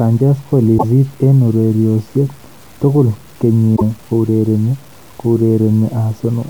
Sanches golisyek sisit eng ureryosek tugul kenyini kourerene Arsenal